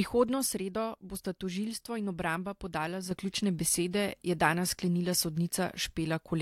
Prihodnjo sredo bosta tožilstvo in obramba podala zaključne besede, je danes sklenila sodnica Špela